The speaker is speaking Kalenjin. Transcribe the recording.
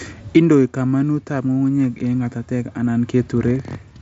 iindoi kamanuutap ng'ung'unyek eng' ng'atatek anan keturek